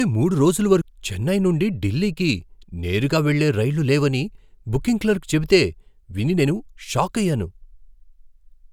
మూడు రోజుల వరకు చెన్నై నుండి ఢిల్లీకి నేరుగా వెళ్లే రైళ్లు లేవని బుకింగ్ క్లర్క్ చెబితే విని నేను షాకయ్యాను.